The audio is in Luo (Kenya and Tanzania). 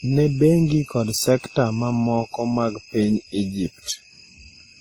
ne bengi kod sekta mamoko mag piny Egypt.